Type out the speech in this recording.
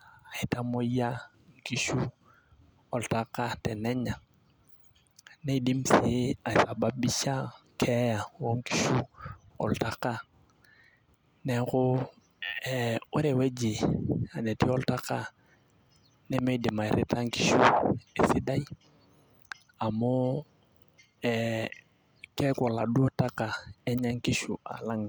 aitamoyia nkishu oltaka tenenya. neidim. sii aisababisha enkeeya oo nkishu oltaka. neeku ee ore ewueji ee netii oltaka. Nemeidim airita nkishu esidai, amu ee keeku oladuo taka Enya nkishu alang'